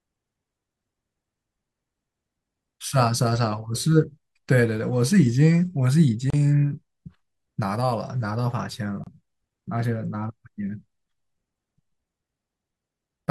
是啊，是啊，是啊，我是，对对对，我是已经，我是已经拿到了，拿到法签了，而且拿了半年，